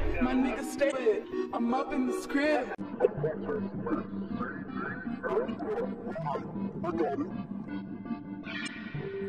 My nigga stay lit. I'm up in the script. All these